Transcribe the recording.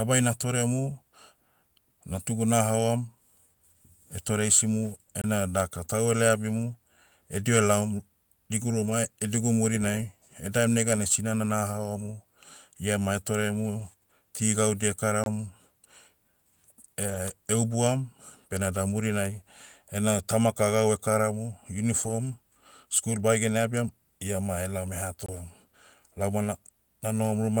Dabai natoremu, natugu nahaoam, etore isimu, ena daka towel eabimu, ediho elaomu, digurumae, edigum murinai, edaem neganai sinana na haoamu. Iama etoremu, ti gaudia ekaramu, eubuam, benada murinai, ena tamaka gau ekaramu, uniform, school baegena eabiam, iama elaom eha atoam. Lauma na- nanohom